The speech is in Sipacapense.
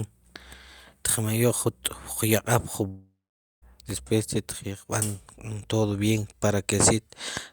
tqyaqaj pju depues chi tb'an tod vien para ke si